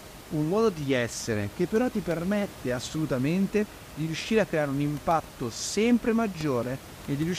un modo di essere che però ti permette assolutamente di riuscire a creare un impatto sempre maggiore e di